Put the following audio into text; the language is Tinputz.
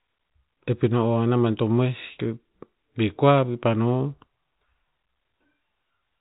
Ep ino o a naban to moes. Bi koav, kipa no